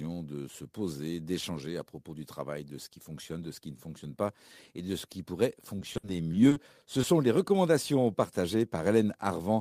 de se poser, d'échanger à propos du travail, de ce qui fonctionne, de ce qui ne fonctionne pas et de ce qui pourrait fonctionner mieux. Ce sont les recommandations partagées par Hélène Arvan